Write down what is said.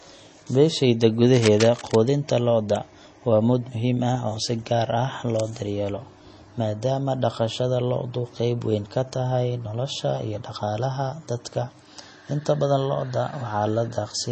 Beeshayda gudaheeda, quudinta lo’da waa mid muhiim ah oo si gaar ah loo daryeelo, maadaama dhaqashada lo’du qayb weyn ka tahay nolosha iyo dhaqaalaha dadka. Inta badan lo’da waxaa la